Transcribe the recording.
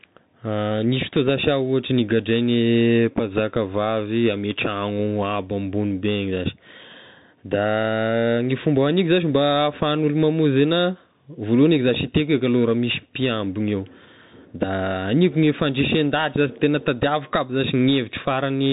Nisy fotoa zashy iaho ohatry nigadrain'ny manzaka vavy ame tragno abo ambony be egny zashy, da ny fomba haniko zashy mba afahan'ny olo mamonzy anahy, voalohany eky zashy hiteko eka aloha raha misy mpiambina eo, da haniko ny fandresen-dahatra zashy, tegna tadiaviko aby zashy ny hevitry